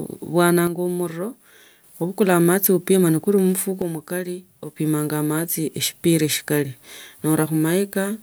obwananga muriro kwahikulanga mtinj ne kuli mufuko mkali opimanga amachi eshipira shikali nora khumaika